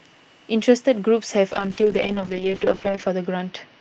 interested groups have until the end of the year to apply for the grant